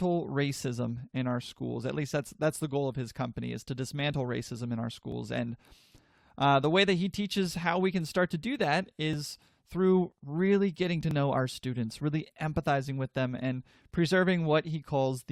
racism in our schools. At least that's that's the goal of his company is to dismantle racism in our schools. And uh, the way that he teaches how we can start to do that is through really getting to know our students, really empathizing with them, and preserving what he calls